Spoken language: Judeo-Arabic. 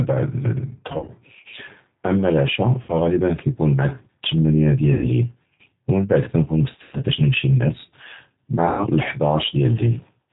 בְּאַחַד אֶל-צְּפַר, אַמָּא אֶל-עַשָּׁאא פַּלַאק יִכּוּן עַל תְּסְמָאנִיָּה דִיָּאל אֶל-לַיְל, וּמִן בְּעָדַה כַנִּכּוּן מֻסְתַעִד בְּשַּׁא נִמְשִי נִנְעַס עִם אֶל-חַדַאש דִיָּאל אֶל-לַיְל.